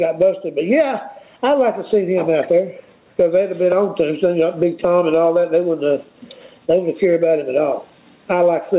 got busted. But yeah, I'd like to see him out there because they'd have been on to him. So, you know, Big Tom and all that, they wouldn't have, they wouldn't care about him at all. I like seeing